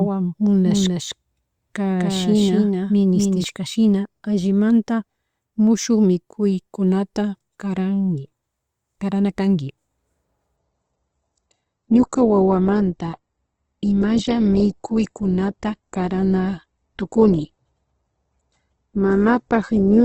wawaman munashka shina ministishka shina allimanta mushuk mikuykunata karanmi, karankanki, ñuka wawamanta imalla mikuykunata karana tukuni, mamapak